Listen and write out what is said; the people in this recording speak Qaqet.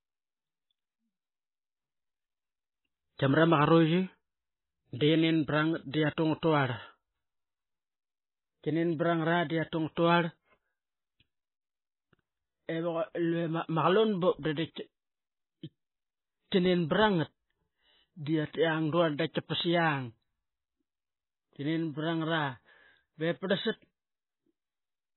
marama qarui dia nin bra ngat diatu ngat tuarl ngat tuarl ti nin bra ngara dia tungat luarl evuk elue vepba bup ti nin bra ngat dia tuiang duarl dap ti pas iang dia nin bra ngal be parlsat.